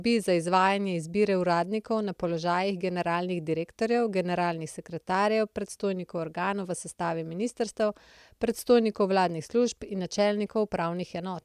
za izvajanje izbire uradnikov na položajih generalnih direktorjev, generalnih sekretarjev, predstojnikov organov v sestavi ministrstev, predstojnikov vladnih služb in načelnikov upravnih enot.